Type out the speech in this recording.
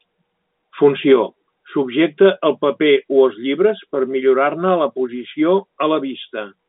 Funció: subjecta el paper o els llibres per millorar-ne la posició a la vista.